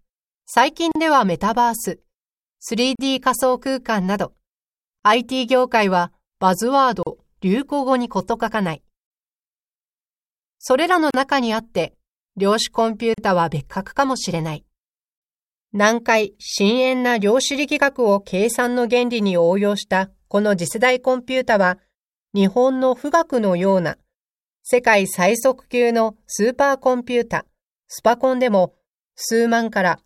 最近ではメタバース、3D 仮想空間など、IT 業界はバズワード、流行語にこと書かない。それらの中にあって、量子コンピュータは別格かもしれない。難解、深遠な量子力学を計算の原理に応用したこの次世代コンピュータは、日本の富岳のような、世界最速級のスーパーコンピュータ、スパコンでも数万から